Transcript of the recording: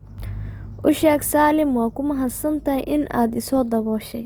u sheeg saalim waad ku mahadsantahay in aad i soo dabooshey